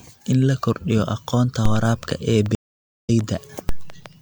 In la kordhiyo aqoonta waraabka ee beeralayda.